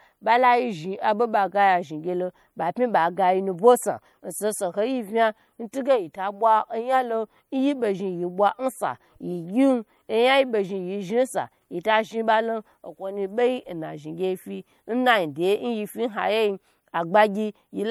ba layi zhn abo ba ga yi azhn gyelo ba pyi ba ga yi nubwo sna nbo ho soho yi vna nge yi bwa oyamlo yi bo zhn yi bwa nsa yi gyin oyan yi bo zhn yi zhn sa yita zhn balo okwo beyi na zhn gyi fi na zhn deye yi fa yeyin agbagyi yila